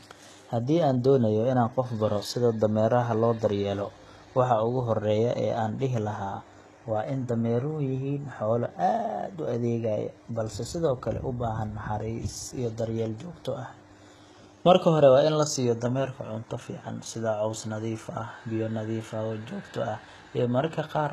Haddii aan doonayo inaan qof baro sida dameeraha loo daryeelo, waxa ugu horreeya ee aan dhihi lahaa waa in dameeruhu yihiin xoolo aad u adeegeya, balse sidoo kale u baahan naxariis iyo daryeel joogto ah. Marka hore, waa in la siiyo dameerka cunto fiican sida caws nadiif ah, biyo nadiif ah oo joogto ah, iyo mararka qaar